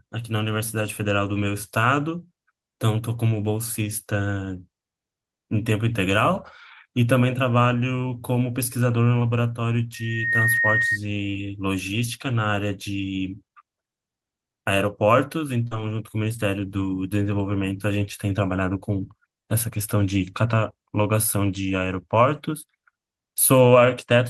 aqui na Universidade Federal do meu estado, então estou como bolsista em tempo integral e também trabalho como pesquisador no laboratório de transportes e logística na área de aeroportos, então, junto com o Ministério do Desenvolvimento, a gente tem trabalhado com essa questão de catalogação de aeroportos. Sou arquiteto